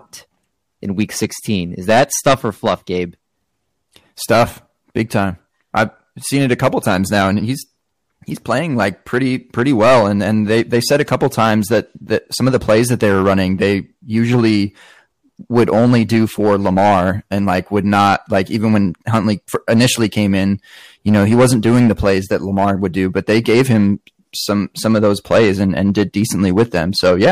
out in week 16. Is that stuff or fluff, Gabe? Stuff, big time. I've seen it a couple times now, and he's he's playing like pretty pretty well. And and they they said a couple times that that some of the plays that they were running, they usually would only do for Lamar, and like would not like even when Huntley initially came in, you know, he wasn't doing the plays that Lamar would do, but they gave him some some of those plays and and did decently with them. So yeah,